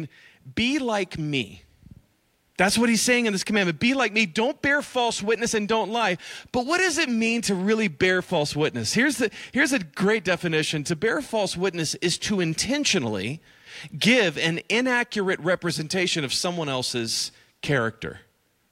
be like me. That's what he's saying in this commandment. Be like me. Don't bear false witness and don't lie. But what does it mean to really bear false witness? Here's, the, here's a great definition to bear false witness is to intentionally, give an inaccurate representation of someone else's character.